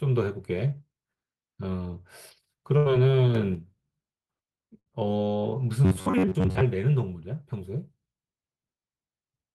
좀더 해볼게. 어, 그러면은, 어, 무슨 소리를 좀 잘 내는 동물이야? 평소에?